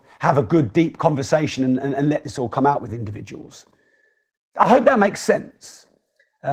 have a good, deep conversation and, and, and let this all come out with individuals. I hope that makes sense.